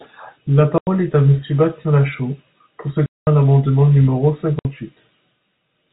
La parole est à Monsieur Bastien Lachaud, pour soutenir l’amendement numéro cinquante-huit.